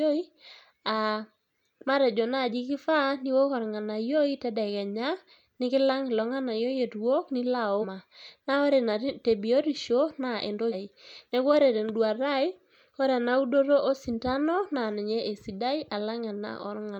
aa matejo naji keifaa niok orng'anayioi tedekenya nikilang ilo ng'anayioi eitu iok nilo aok dama naa ore ina te biotisho naa entoki sidai neaku ore te nduata ai ore enaudoto osindano naa ninye esidai alang' eokoto oo